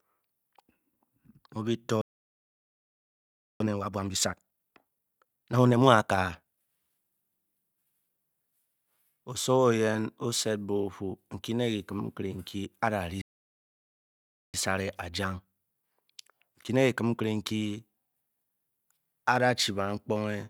mu bito wa bwan byi sat nang onet mu á káá osowo ofu nki ne kikim nkere a'dari sari a'jang nki né kikim nkire a'da-chi ban kpunge